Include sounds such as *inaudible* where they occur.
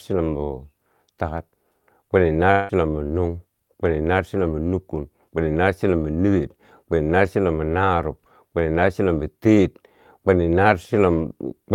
chilombo taar, kwini naar chilombo nuung, kwini naar chilombo nukkun, kwini naar chilombo niber, kwini naar chilombo narob, kwini naar chilombo teer, *hesitation* kwini